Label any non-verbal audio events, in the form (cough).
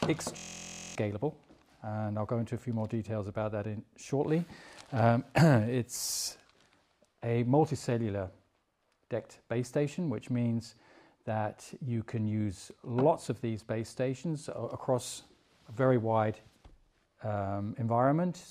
extremely scalable, and I'll go into a few more details about that in shortly. Um, (clears throat) it's a multicellular decked base station, which means that you can use lots of these base stations across a very wide um, environment. So